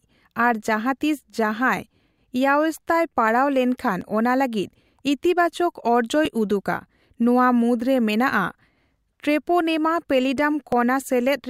ᱟᱨ ᱡᱟᱦᱟᱸ ᱛᱤᱥ ᱡᱟᱦᱟᱸᱭ ᱤᱭᱟᱳᱚᱥᱛᱮᱭ ᱯᱟᱲᱟᱣ ᱞᱮᱱ ᱠᱷᱟᱱ ᱚᱱᱟ ᱞᱟᱹᱜᱤᱫ ᱤᱛᱤᱵᱟᱪᱚᱠ ᱚᱨᱡᱚᱭ ᱩᱫᱩᱜᱼᱟ; ᱱᱚᱣᱟ ᱢᱩᱫᱨᱮ ᱢᱮᱱᱟᱜᱼᱟ ᱴᱨᱮᱯᱳᱱᱮᱢᱟ ᱯᱮᱞᱤᱰᱟᱢ ᱠᱚᱱᱟ ᱥᱮᱞᱮᱫ